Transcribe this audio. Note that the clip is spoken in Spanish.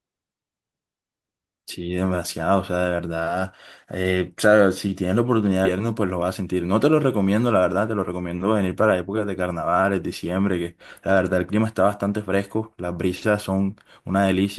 Sí, demasiado, o sea, de verdad, eh, o sea, si tienes la oportunidad invierno, pues lo vas a sentir. No te lo recomiendo, la verdad, te lo recomiendo venir para épocas de carnavales, diciembre, que la verdad el clima está bastante fresco, las brisas son una delicia